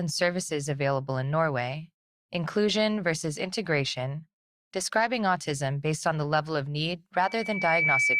and services available in Norway, inclusion versus integration, describing autism based on the level of need rather than diagnostic